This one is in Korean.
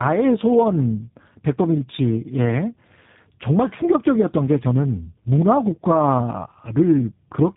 나의 소원 백범일치에 정말 충격적이었던 게 저는 문화국가를 그렇게